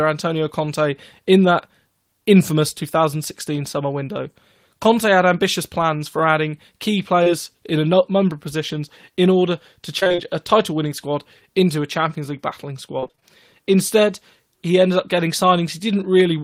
Antonio Conte in that infamous 2016 summer window. Conte had ambitious plans for adding key players in a number of positions in order to change a title winning squad into a Champions League battling squad. Instead, he ended up getting signings he didn't really